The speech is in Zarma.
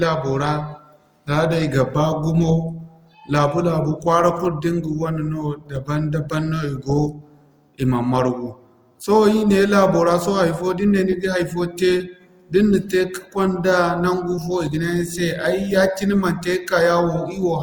laabo ra, al'aday ga baa gumo, laabu-laabu, kwara kulu da ŋga wane no dabam-dabam no i go, i man margu. Sohõ ir ne laabo ra sohõ hay'fo da ni ne ni ga hay'fo tey da ni na tey ka'kwanda naŋgu fo i ga ney ni se ay ya-cine man te ka'ka yaawo, ir wo